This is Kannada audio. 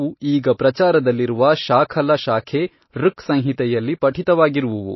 ಈಗ ಪ್ರಚಾರದಲ್ಲಿರುವ ಶಾಖಲ ಶಾಖೆ ಋಕ್ ಸಂಹಿತೆಯಲ್ಲಿ ಪಠಿತವಾಗಿರುವುವು.